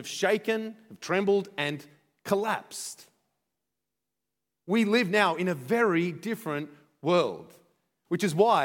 shaken, have trembled, and collapsed. We live now in a very different world, which is why,